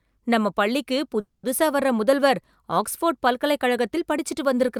நம்ம பள்ளிக்கு புதுசா வர்ற முதல்வர் ஆக்ஸ்போர்டு பல்கலைக்கழகத்தில் படிச்சிட்டு